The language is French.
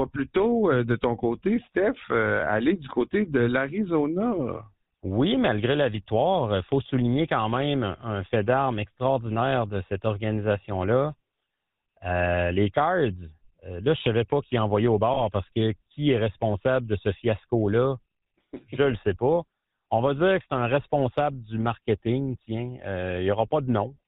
plutôt, euh, de ton côté, Steph, euh, aller du côté de l'Arizona. Oui, malgré la victoire, euh, faut souligner quand même un fait d'armes extraordinaire de cette organisation-là. les Cards, là, je savais pas qui envoyait au bord parce que qui est responsable de ce fiasco-là? je le sais pas. On va dire que c'est un responsable du marketing, tiens, euh, il n'y aura pas de nom,